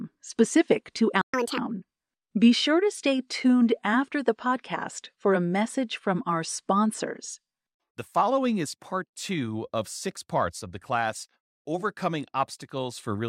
specific to Allentown. Be sure to stay tuned after the podcast for a message from our sponsors. The following is part two of six parts of the class Overcoming Obstacles for Real